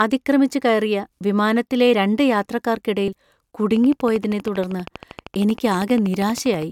അതിക്രമിച്ചുകയറിയ വിമാനത്തിലെ രണ്ട് യാത്രക്കാർക്കിടയിൽ കുടുങ്ങിപ്പോയതിനെത്തുടർന്ന് എനിക്കാകെ നിരാശയായി